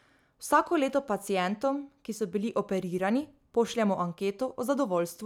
Vsako leto pacientom, ki so bili operirani, pošljemo anketo o zadovoljstvu